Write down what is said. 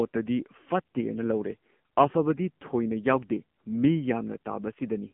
ꯃꯣꯠꯇꯗꯤ ꯐꯠꯇꯦ ꯑꯅ ꯂꯧꯔꯦ ꯑꯐꯕꯗꯤ ꯊꯣꯏꯅ ꯌꯥꯎꯗꯦ ꯃꯤ ꯌꯥꯝꯅ ꯇꯥꯕꯁꯤꯗꯅꯤ꯫